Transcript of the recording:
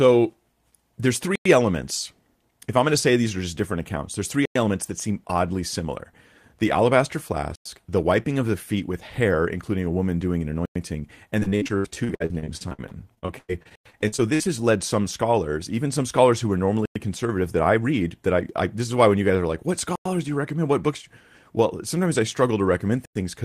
So there's three elements. If I'm going to say these are just different accounts, there's three elements that seem oddly similar the alabaster flask, the wiping of the feet with hair, including a woman doing an anointing, and the nature of two guys named Simon. Okay. And so this has led some scholars, even some scholars who are normally conservative that I read, that I, I this is why when you guys are like, what scholars do you recommend? What books? Well, sometimes I struggle to recommend things because